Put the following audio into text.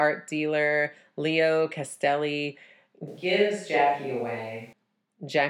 art dealer, Leo Castelli, gives Jackie away. Jackie